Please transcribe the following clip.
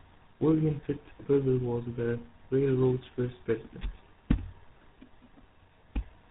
William Pitt Preble was the railroad's first President.